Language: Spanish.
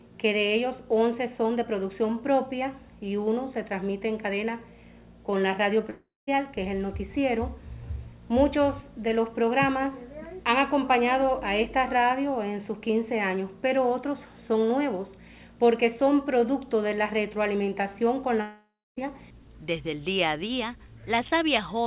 que de ellos 11 son de producción propia y uno se transmite en cadena con la radio provincial, que es el noticiero. Muchos de los programas han acompañado a esta radio en sus 15 años, pero otros son nuevos porque son producto de la retroalimentación con la Desde el día a día la sabia